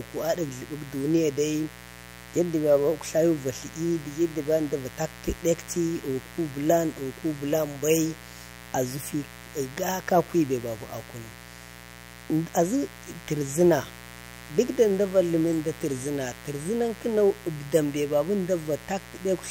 ko adak jləbək duniya bai. yadd baba uk'yayu va tləyi da yadda əmda va tatkudekchi ənku bəlan ənku blən bai aʒu fii ga kakuyu be baby kunu. aʒu tərʒəna, dək da əmda va jləmi əmda tərʒəna, tənau, əbdambe babu vatatkəda i